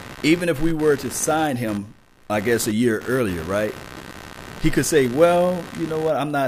Even if we were to sign him, I guess, a year earlier, right? He could say, well, you know what? I'm not